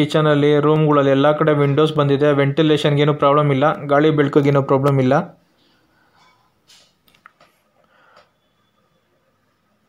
ಕಿಚನಲ್ಲಿ ರೂಮ್ಗಳಲ್ಲಿ ಎಲ್ಲ ಕಡೆ ವಿಂಡೋಸ್ ಬಂದಿದೆ ವೆಂಟಿಲೇಷನ್ಗೇನು ಪ್ರಾಬ್ಲಮ್ ಇಲ್ಲ ಗಾಳಿ ಬೆಳಕಿಗೇನು ಪ್ರಾಬ್ಲಮ್ ಇಲ್ಲ